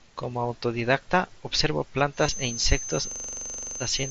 Como autodidacta, observó plantas e insectos haciendo estudio de